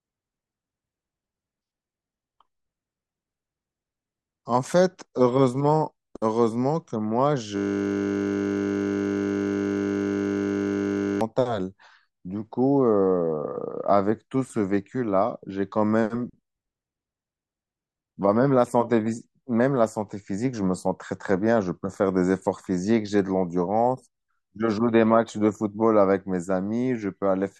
En fait, heureusement, heureusement que moi, je, mentale. Du coup, euh, avec tout ce vécu-là, j'ai quand même, bah, même la santé, vis- même la santé physique, je me sens très très bien. Je peux faire des efforts physiques, j'ai de l'endurance. Je joue des matchs de football avec mes amis. Je peux aller faire